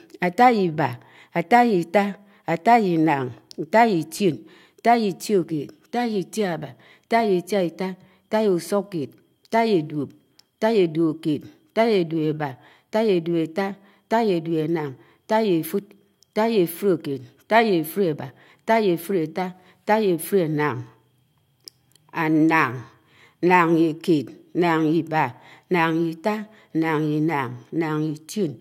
ye duoitá